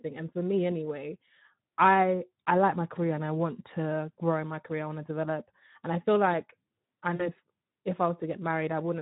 and for me anyway, I I like my career and I want to grow in my career, I want to develop. And I feel like I know if, if I was to get married, I wouldn't